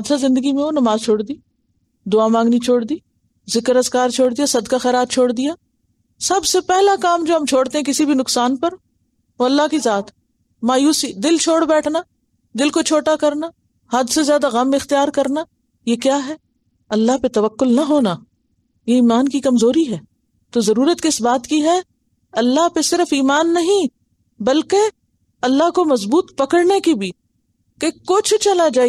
हादसा जिंदगी में हो नमाज छोड़ दी दुआ मांगनी छोड़ दी जिक्र असकार छोड़ दिया सदका खराज छोड़ दिया सबसे पहला काम जो हम छोड़ते हैं किसी भी नुकसान पर वो अल्लाह की जात मायूसी दिल छोड़ बैठना दिल को छोटा करना हद से ज्यादा गम इख्तियार करना ये क्या है अल्लाह पे तवक्ल ना होना ये ईमान की कमजोरी है तो जरूरत किस बात की है अल्लाह पे सिर्फ ईमान नहीं बल्कि अल्लाह को मजबूत पकड़ने की भी कि कुछ चला जाए